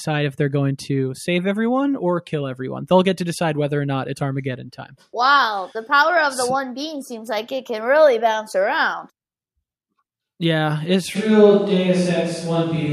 decide if they're going to save everyone or kill everyone. They'll get to decide whether or not it's Armageddon time. Wow, the power of the so, one being seems like it can really bounce around. Yeah, it's real Deus Ex one being